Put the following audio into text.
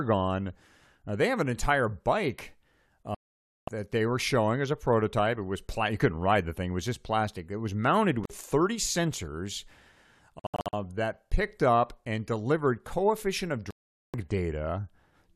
Argon. Uh, they have an entire bike that they were showing as a prototype. It was pla- you couldn't ride the thing; it was just plastic. It was mounted with 30 sensors uh, that picked up and delivered coefficient of drag data